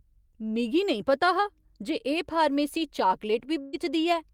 मिगी नेईं पता हा जे एह् फार्मेसी चाकलेट बी बेचदी ऐ!